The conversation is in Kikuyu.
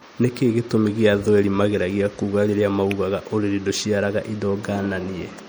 Nĩkĩĩ gĩtũmi gĩa thweri mageragia kuga rĩrĩa maugaga " ũrĩrĩ ndũciaraga indo ngananie"